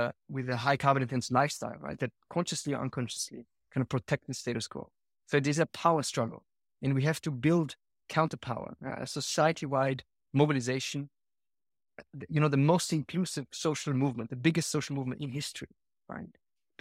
a with a high carbon intense lifestyle, right? That consciously or unconsciously kind of protect the status quo. So it is a power struggle, and we have to build counterpower, uh, a society wide mobilization. You know, the most inclusive social movement, the biggest social movement in history, right?